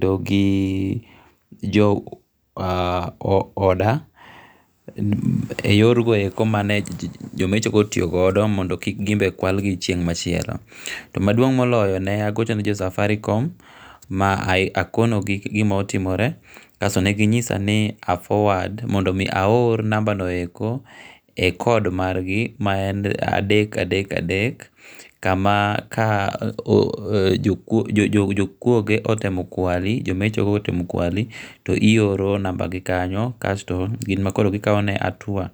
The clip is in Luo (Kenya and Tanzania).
to gii jo oda e yor go eko mane jomechogo otoyogodo mondo kik gimbe kwalgi chieng' machielo, to maduong' moloyo ne agochone jo Safaricom ma akonogi gima otimore kasto neginyisa ni a forward mondo mi aor number no eko e cord margi ma en adek, adek, adek kama ka jokuoge otemo kwali, jomechogo otemo kwali to ioro number gi kanyo kasto gin ma koro gikawone atuwa